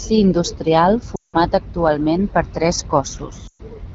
industrial format actualment per tres cossos.